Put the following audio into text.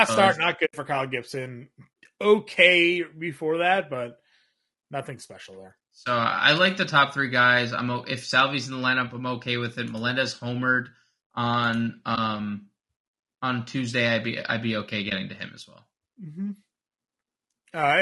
uh, start not good for Kyle Gibson. Okay, before that, but nothing special there. So I like the top three guys. I'm if Salvi's in the lineup, I'm okay with it. Melendez homered on um on Tuesday. I'd be I'd be okay getting to him as well. Mm-hmm. Uh,